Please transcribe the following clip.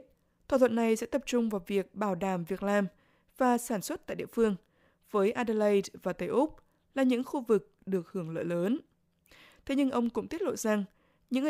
Thỏa thuận này sẽ tập trung vào việc bảo đảm việc làm và sản xuất tại địa phương, với Adelaide và Tây Úc là những khu vực được hưởng lợi lớn. Thế nhưng ông cũng tiết lộ rằng những người